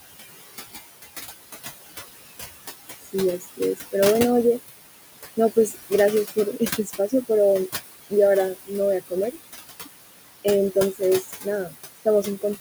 Sí, así es. Pero bueno, oye, no, pues gracias por este espacio, pero yo ahora me voy a comer. Entonces, nada, estamos en